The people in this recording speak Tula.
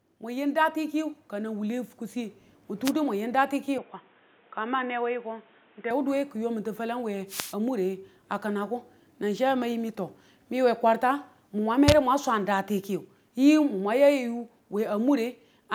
mun yim daatikiyu ka nang wule kiswiye mun tudu mum yim daatikiyu kini kwang. Ka ma anewe yiko n tewuduwu ki yo mintin falang we a mure a kina ko nang chi a mang mi to we kwarta n mun mang medu mwang swaan dati kiyu yyiyu ni mun mwang ya yayu weng a mure